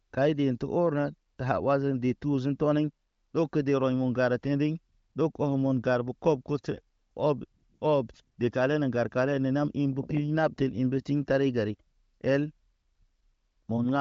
Kay den te or na, ta waza di tu zin tɔ nen loke derɔɲ mo̰ te ndiŋ. Lok omen garbo kɔb gutʃe ɔbi ɔb detale na ŋgarkale ne nam in mbuki. Kil napten in be tin tare gare, el mo̰